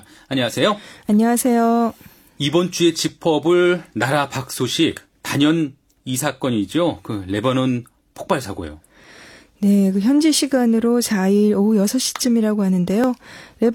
안녕하세요. 안녕하세요. 이번 주에 짚어볼 나라 박 소식 단연 이 사건이죠. 그 레바논 폭발 사고요. 네, 그 현지 시간으로 4일 오후 6시쯤이라고 하는데요.